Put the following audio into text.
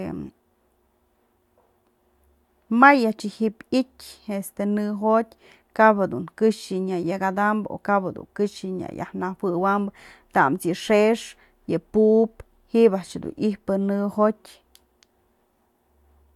mayë yë a'ax ji'ib i'ityë este në jotyë kabë dun këxë nya yak jadampë o kap jedun këxyë nya yaj nëwëy wambë tam's yë xë'ëx, yë pupë ji'ib a'ax dun i'ijpë nëjo'otë.